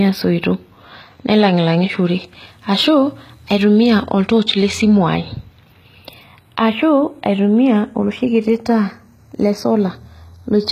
soitok, nailang`ishorishore ashu aitumia oltoch le simu ai, ashu aitumia oloshi kiti taa le solar